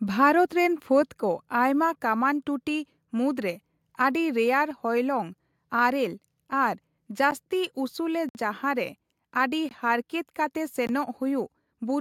ᱵᱷᱟᱨᱚᱛ ᱨᱮᱱ ᱯᱷᱟᱹᱫᱽᱠᱚ ᱟᱭᱢᱟ ᱠᱟᱢᱟᱱ ᱴᱩᱴᱤ ᱢᱤᱩᱫᱨᱮ ᱟᱹᱰᱤ ᱨᱮᱭᱟᱲ ᱦᱚᱭᱞᱚᱝ, ᱟᱨᱮᱹᱞ ᱟᱨ ᱡᱟᱹᱥᱛᱤ ᱩᱥᱩᱞᱨᱮ ᱡᱟᱸᱦᱟᱨᱮ ᱟᱹᱰᱤ ᱦᱟᱨᱠᱮᱛ ᱠᱟᱛᱮ ᱥᱮᱱᱚᱜ ᱦᱩᱭᱩᱜ